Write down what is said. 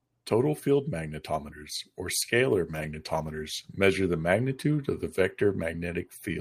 "Total field magnetometers" or "scalar magnetometers" measure the magnitude of the vector magnetic field.